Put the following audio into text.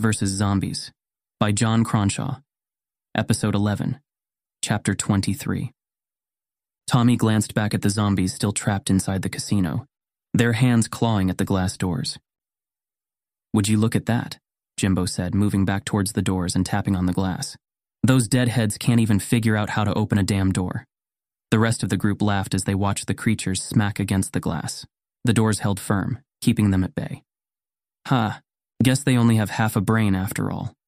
vs. Zombies by Jon Cronshaw, Episode 11, Chapter 23. Tommy glanced back at the zombies still trapped inside the casino, their hands clawing at the glass doors. Would you look at that? Jimbo said, moving back towards the doors and tapping on the glass. Those deadheads can't even figure out how to open a damn door. The rest of the group laughed as they watched the creatures smack against the glass. The doors held firm, keeping them at bay. Ha, Guess they only have half a brain after all,